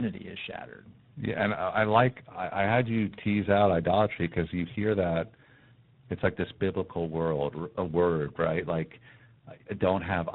is shattered. Yeah, and I, I like I, I, had you tease out idolatry because you hear that it's like this biblical world a word, right? Like don't have